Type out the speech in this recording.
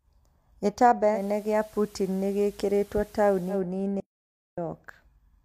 Gĩtambaya kĩnene gĩa Putin nĩgĩkĩrĩtwo tauni-inĩ Newyork.